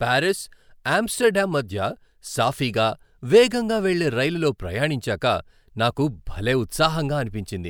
Paris, Amsterdam మధ్య సాఫీగా, వేగంగా వెళ్ళే రైలులో ప్రయాణించాక నాకు భలే ఉత్సాహంగా అనిపించింది.